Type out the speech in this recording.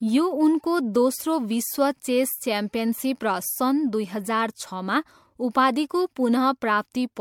यो उनको दोस्रो विश्व चेस च्याम्पियनसिप र सन् दुई हजार छमा उपाधिको पुनःप्राप्तिपछिको